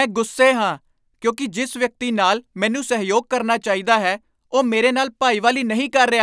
ਗੁੱਸੇ ਹਾਂ ਕਿਉਂਕਿ ਜਿਸ ਵਿਅਕਤੀ ਨਾਲ ਮੈਨੂੰ ਸਹਿਯੋਗ ਕਰਨਾ ਚਾਹੀਦਾ ਹੈ ਉਹ ਮੇਰੇ ਨਾਲ ਭਾਈਵਾਲੀ ਨਹੀਂ ਕਰ ਰਿਹਾ